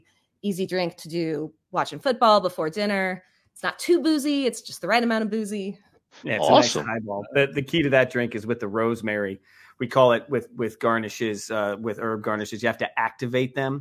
easy drink to do watching football before dinner. It's not too boozy, it's just the right amount of boozy. Yeah, it's awesome. a nice highball. The, the key to that drink is with the rosemary. We call it with with garnishes, uh, with herb garnishes. You have to activate them.